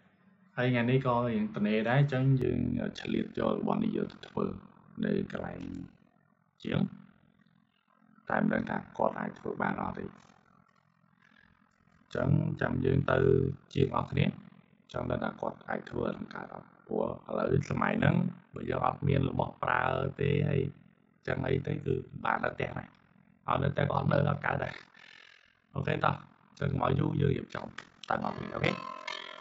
ហើយថ្ងៃនេះក៏យើងត្នេដែរអញ្ចឹងយើងឆ្លៀតយករបស់នេះយកទៅធ្វើនៅកន្លែងជាងតែមិនដឹងថាគាត់អាចធ្វើបានអត់ទេចឹងចាំយើងទៅជាងអស់គ្នាចង់ដឹងថាគាត់អាចធ្វើដល់កើតអត់ព្រោះឥឡូវសម័យហ្នឹងបើយើងអត់មានរបស់ប្រើទេហើយចឹងអីទៅគឺបាននៅផ្ទះណាឲ្យនៅតែក៏អត់នៅអត់កើតដែរអូខេតោះចឹងកុំឲ្យយូរយើងរៀបចំតាំងអស់គ្នាអូខេ